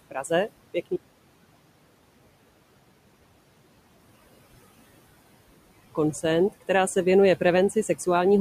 Praze. Pěkný den. Dobré odpoledne vám i posluchačům a Dagmar Kryšová z organizace Consent, která se věnuje prevenci sexuálního